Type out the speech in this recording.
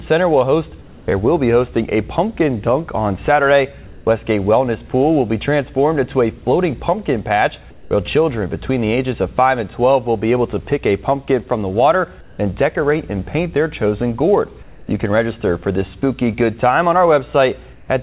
Center will host or will be hosting a pumpkin dunk on Saturday. Westgate Wellness Pool will be transformed into a floating pumpkin patch where children between the ages of 5 and 12 will be able to pick a pumpkin from the water and decorate and paint their chosen gourd. You can register for this spooky good time on our website at